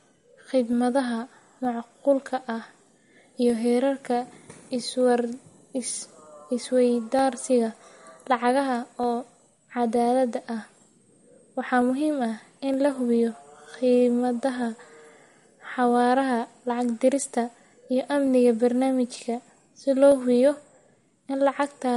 khidmadaha macquulka ah iyo heerarka is-weydaarsiga lacagaha oo cadaalad ah. Waxaa muhiim ah in la hubiyo khidmadaha, xawaaraha lacag dirista, iyo amniga barnaamijka si loo hubiyo in lacagtaada